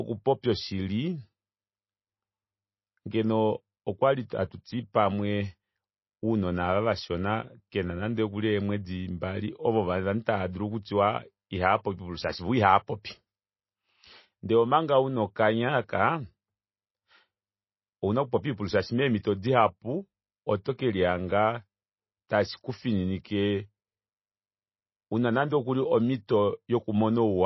pokupopya oshili ngeno okwali hatuti pamwe ounona aavo vashona kena nande eemwedi dili mbali ovo ovo ovanhu taa dulu okutiwa ihaapopi oipupulu shaashi voo ihavapopi ndee omanga una okanya aaka ouna okupopya oipupulu shaashi meemito dihapu oto kelihanga tashi kufininike una nande okuli omito yokumona ouwa